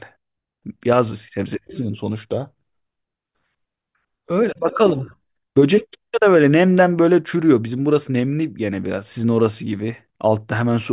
Yaz sebzesi sonuçta. Öyle bakalım. Böcek de böyle nemden böyle çürüyor. Bizim burası nemli gene biraz. Sizin orası gibi. Altta hemen su